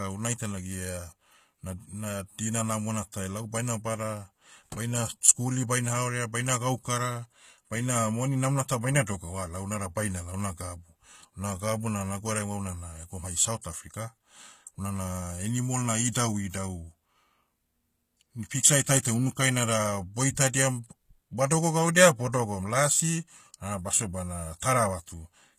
unaita nag ia, na- na, dina namona tai lau baina bada, baina, skuli baina haorea baina gaukara, baina moni namona ta baina dogoa vad launada bainala houna gabu. Una gabu na nagwauraiam gauna na egoum hai south africa. Unana, animal na idauidau. Ni piksai taitam unukai nada, boitadiam, badogo gaudia bodogom lasi, baso bana, taravatu.